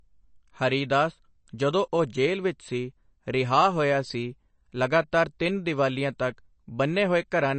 ਹਰੀਦਾਸ, ਜਦੋਂ ਉਹ ਜੇਲ੍ਹ ਵਿੱਚ ਸੀ, ਰਿਹਾਅ ਹੋਇਆ ਸੀ, ਲਗਾਤਾਰ ਤਿੰਨ ਦੀਵਾਲੀਆਂ ਤੱਕ ਬੰਨ੍ਹੇ ਹੋਏ ਘਰਾਂ